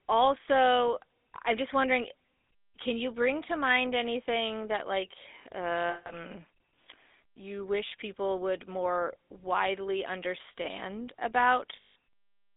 also, I'm just wondering, can you bring to mind anything that like um, you wish people would more widely understand about